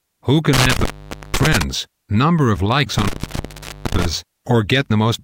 Who can friends, number of likes or get the most